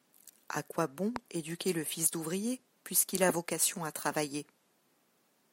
A quoi bon éduquer le fils d'ouvrier, puisqu'il a vocation à travailler